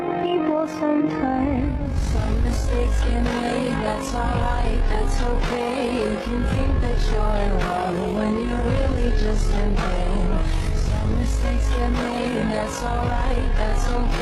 people sometimes Some mistakes get made, that's alright, that's okay You can think that you're in love when you're really just in pain Some mistakes get made, that's alright, that's